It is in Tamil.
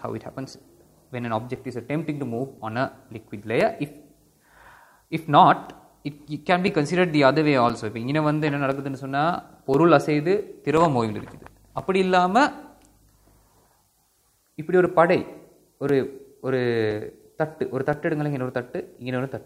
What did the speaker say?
how it happens when an object is attempting to move on a liquid layer if if not it it can be considered the other way also இப்போ இங்கே வந்து என்ன நடக்குதுன்னு சொன்னால் பொருள் அசைது திரவம் ஓய்வில் இருக்குது அப்படி இல்லாமல் இப்படி ஒரு படை ஒரு ஒரு தட்டு ஒரு தட்டு எடுங்களேன் இன்னொரு தட்டு இங்கே ஒரு